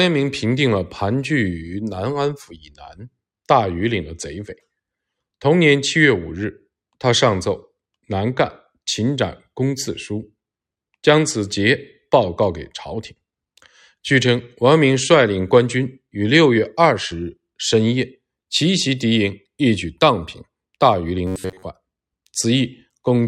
阳明平定了盘踞于南安府以南大榆岭的贼匪。同年七月五日，他上奏南赣擒斩公次书，将此节报告给朝廷。据称，王阳明率领官军于六月二十日深夜奇袭敌营，一举荡平大榆岭匪患。此役共